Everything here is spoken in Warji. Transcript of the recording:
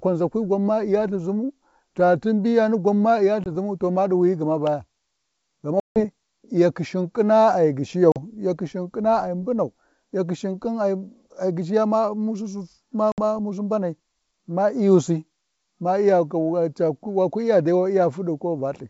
kwaʒa kwi gwan ma iyalthu ʒumu, cati mbiyani gwan ma Iyalthu ʒinu, to wiyi gma baya, gma we-e, iyalkhi shinƙina ai gyishiyau, iyakhi shinƙina ai unbunau, Iyakhi Shinƙaina ai gyishiya ma vamusi Suss, ma Ummusi mbanai, ma Iyusi, ma Iya ca kui makwi waku iya dai wa iya fuɗi ko Valthi,